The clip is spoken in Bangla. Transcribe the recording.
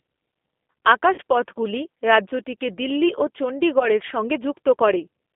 আকাশপথগুলি রাজ্যটিকে দিল্লি ও চণ্ডীগড়ের সঙ্গে যুক্ত করে।